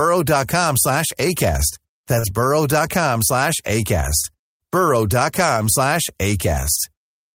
burrow.com slash ACAST. That's burrow.com slash ACAST. burrow.com slash ACAST.